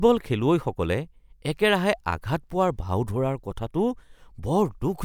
খেলুৱৈসকলে একেৰাহে আঘাত পোৱাৰ ভাও ধৰাৰ কথাটো বৰ